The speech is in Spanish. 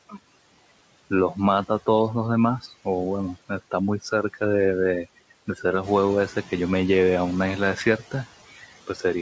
los mata a todos los demás, o bueno, está muy cerca de, de, de ser el juego ese que yo me lleve a una isla desierta, pues